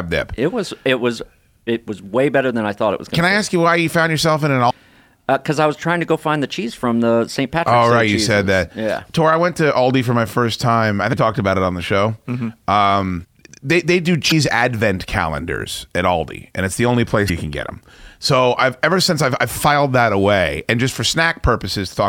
dip. It was it was it was way better than I thought it was. Can I be. ask you why you found yourself in an because uh, I was trying to go find the cheese from the St. Patrick's. Oh, right, you said that. Yeah, Tor, I went to Aldi for my first time. I talked about it on the show. Mm-hmm. Um, they they do cheese advent calendars at Aldi, and it's the only place you can get them. So I've ever since I've, I've filed that away, and just for snack purposes to talk